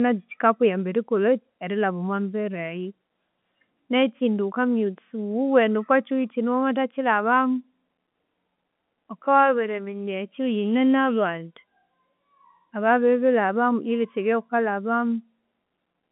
nakyu kyikakuyamba erikolhakyi erilhaba omwembera eyo. Nekyindi wukamiya wuthi siwewuwene okwe kyihugho kyino wamathakyilhabamu, wukabya wabiriminya ekyo yinanabandi ababibilhabamu, ebyosi ebyawukalhabamu,